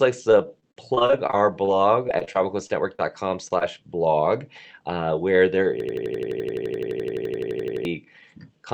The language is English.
likes to plug our blog at travelquestnetworkcom slash blog, uh, where there week